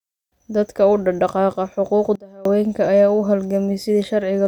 Dadka u dhaqdhaqaaqa xuquuqda haweenka ayaa u halgamayay sidii sharciga